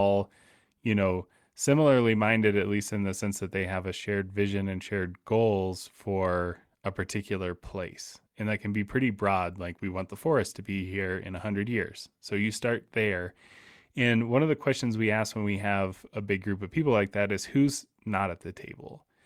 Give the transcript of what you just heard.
all you know similarly minded at least in the sense that they have a shared vision and shared goals for a particular place. And that can be pretty broad, like we want the forest to be here in 100 years. So you start there. And one of the questions we ask when we have a big group of people like that is who's not at the table?